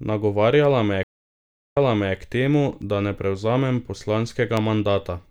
Nagovarjala me je k temu, da ne prevzamem poslanskega mandata.